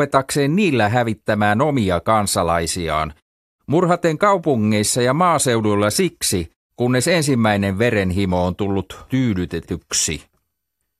ruvetakseen niillä hävittämään omia kansalaisiaan, murhaten kaupungeissa ja maaseudulla siksi, kunnes ensimmäinen verenhimo on tullut tyydytetyksi.